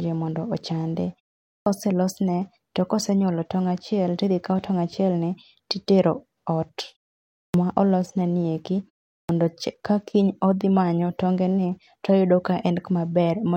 mondo ochande. Kaoselosne, to kaosenyuolo tong' achiel, tidhi kaw tong' achielni titero ot kuma olosne nieki. Mondo kakiny odhi manyo tonge ni toyudo ka en kumaber